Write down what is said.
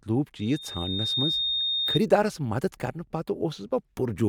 چیز ژھانٛڑنس منٛز خریدارس مدد کرنہٕ پتہٕ اوسس بہٕ پرجوش۔